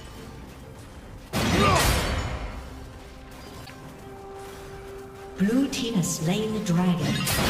Blue team has slain the dragon.